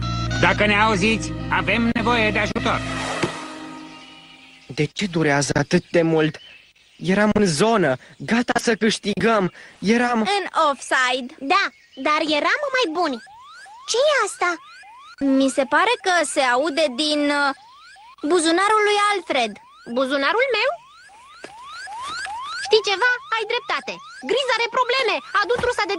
Dacă ne auziți, avem nevoie de ajutor. De ce durează atât de mult? Eram în zonă, gata să câștigăm, eram... În offside. Da, dar eram mai buni. ce e asta? Mi se pare că se aude din uh, buzunarul lui Alfred. Buzunarul meu? Știi ceva? Ai dreptate. Griza are probleme. Adu trusa de